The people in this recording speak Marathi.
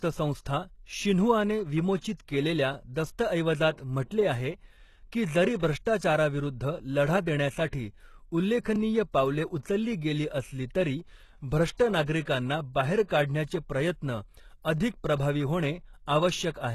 वृत्तसंस्था शिन्हुआने विमोचित केलेल्या दस्तऐवजात म्हटले आहे, की जरी भ्रष्टाचाराविरुद्ध लढा देण्यासाठी उल्लेखनीय पावले उचलली गेली असली तरी, भ्रष्ट नागरिकांना बाहेर काढण्याचे प्रयत्न अधिक प्रभावी होणे आवश्यक आहे.